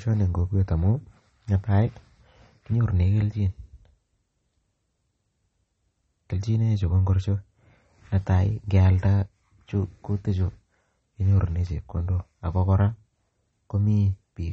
boishoni en kokwet amun netai kinyorunen kelchin, kelchinoik chechwak ko chu, netai ingealda kuutichu kosiche chepkondok, ak kora chu komi biik